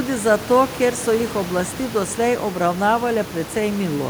Tudi zato, ker so jih oblasti doslej obravnavale precej milo.